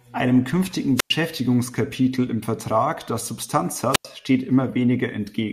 Einem künftigen Beschäftigungskapitel im Vertrag, das Substanz hat, steht immer weniger entgegen.